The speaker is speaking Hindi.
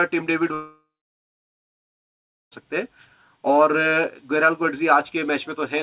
टिम डेविड सकते हैं और uh, गैराल कोटजी आज के मैच में तो है